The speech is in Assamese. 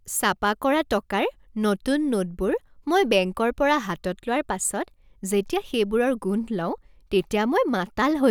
ছাপা কৰা টকাৰ নতুন নোটবোৰ মই বেংকৰ পৰা হাতত লোৱাৰ পাছত যেতিয়া সেইবোৰৰ গোন্ধ লওঁ তেতিয়া মই মাতাল